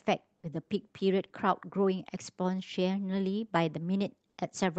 effect with the peak period crowd growing exponentially by the minute at several